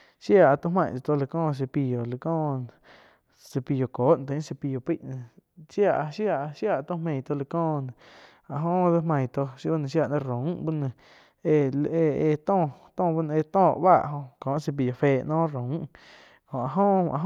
shia to main tsa tóh la kóh cepillo la có cepillo kóh tain cepillo paih shía-shía to mein tóh la cóh néh áh jo da main tóh shiu shía na raum bu noh éh, éh-éh tóh to ba no éh toh báh jo ko cepillo féh no raum jo áh